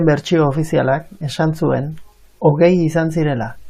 bertsio ofizialak esan zuen hogei izan zirela.